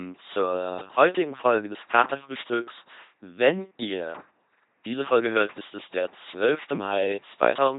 zur heutigen Folge des Katerfrühstücks. Wenn ihr diese Folge hört, ist es der 12. Mai